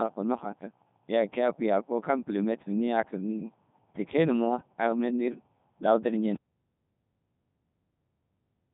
kunno fatig ke ai ke ar kui kam kilemetire niĩ a ke te ke numoo aŋ mire dêri dawu dir ñenere